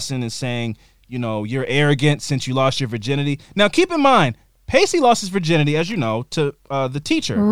is saying you know, you're arrogant since you lost your virginity. Now, keep in mind, Pacey lost his virginity, as you know, to uh, the teacher,